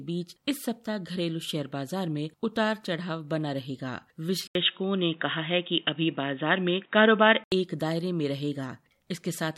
बीच इस सप्ताह घरेलू शेयर बाजार में उतार चढ़ाव बना रहेगा विश्लेषकों ने कहा है कि अभी बाजार में कारोबार एक दायरे में रहेगा इसके साथ